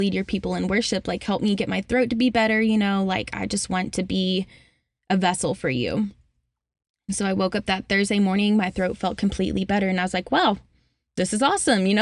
lead your people in worship. Like, help me get my throat to be better, you know? Like, I just want to be a vessel for you. So I woke up that Thursday morning, my throat felt completely better. And I was like, wow, this is awesome, you